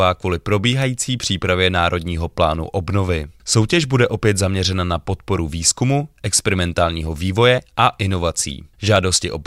kvůli probíhající přípravě Národního plánu obnovy. Soutěž bude opět zaměřena na podporu výzkumu, experimentálního vývoje a inovací. Žádosti o